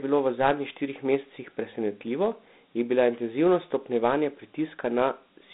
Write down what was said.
bilo v zadnjih štirih mesecih presenetljivo, je bila intenzivnost stopnjevanja pritiska na